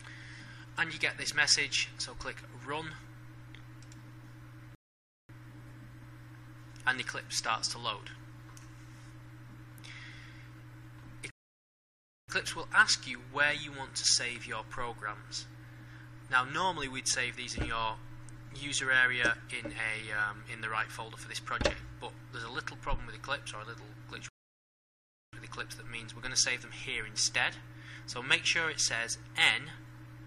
and you get this message, so click Run and Eclipse starts to load. Eclipse will ask you where you want to save your programs. Now normally we'd save these in your user area in a um, in the right folder for this project but there's a little problem with Eclipse or a little glitch with Eclipse that means we're going to save them here instead so make sure it says n